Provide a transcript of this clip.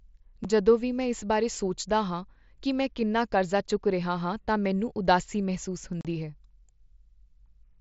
ਜਦੋਂ ਵੀ ਮੈਂ ਇਸ ਬਾਰੇ ਸੋਚਦਾ ਹਾਂ ਕਿ ਮੈਂ ਕਿੰਨਾ ਕਰਜ਼ਾ ਚੁੱਕ ਰਿਹਾ ਹਾਂ ਤਾਂ ਮੈਨੂੰ ਉਦਾਸੀ ਮਹਿਸੂਸ ਹੁੰਦੀ ਹੈ।